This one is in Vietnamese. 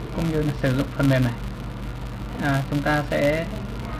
cũng như là sử dụng phần mềm này. À, chúng ta sẽ